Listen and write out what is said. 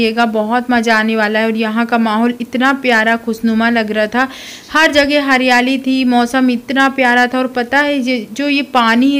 रहिएगा बहुत मज़ा आने वाला है और यहाँ का माहौल इतना प्यारा खुशनुमा लग रहा था हर जगह हरियाली थी मौसम इतना प्यारा था और पता है जो ये पानी